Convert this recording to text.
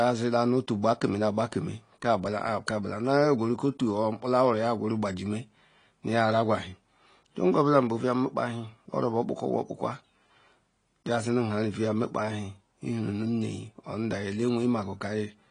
zuam otu gbakeme gbakem nu awuya yorgwara otu morbu ebarlaru ya gbati me nu ya ragwehi kembola but la nmkpehie borkpubaokpukwa jiya zehire fuya nmekpehie ihienu elewayi magwu karie